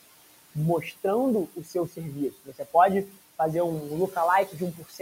Mostrando o seu serviço. Você pode fazer um lookalike de 1%